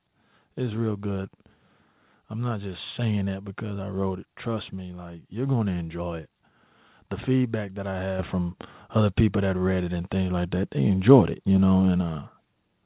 it's real good. I'm not just saying that because I wrote it. Trust me, like you're gonna enjoy it. The feedback that I had from other people that read it and things like that, they enjoyed it, you know. And uh,